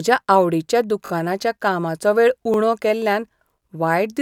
म्हज्या आवडीच्या दुकानाच्या कामाचो वेळ उणो केल्ल्यान वायट